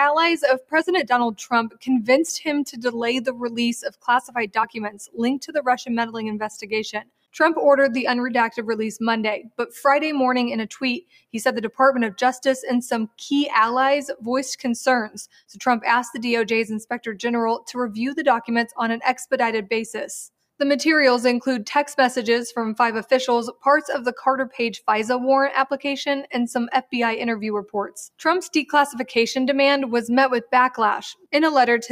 Allies of President Donald Trump convinced him to delay the release of classified documents linked to the Russian meddling investigation. Trump ordered the unredacted release Monday, but Friday morning in a tweet, he said the Department of Justice and some key allies voiced concerns, so Trump asked the DOJ's Inspector General to review the documents on an expedited basis. The materials include text messages from five officials, parts of the Carter Page FISA warrant application, and some FBI interview reports. Trump's declassification demand was met with backlash. In a letter to